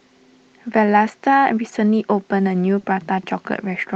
Vlasta recently opened a new Prata Chocolate restaurant